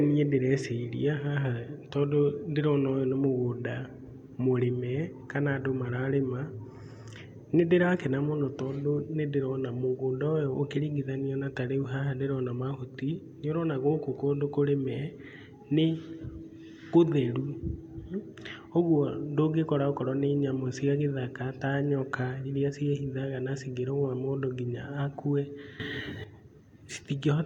niĩ ndĩreciria haha tondũ ndĩrona ũyũ nĩ mũgũnda mũrĩme kana andũ mararĩma. Nĩ ndĩrakena mũno tondũ nĩ ndĩrona mũngũnda ũyũ ũkĩringithanio na ta rĩu haha ndĩrona mahuti, nĩ ũrona gũkũ kũndũ kũrĩme nĩ gũtheru. Ũguo ndũngĩkora akorwo nĩ nyamũ cia gĩthaka ta nyoka iria ciĩhithaga na cingĩrũma mũndũ nginya akue, citingĩhota